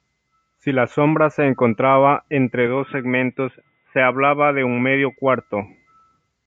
Si la sombra se encontraba entre dos segmentos, se hablaba de un medio cuarto.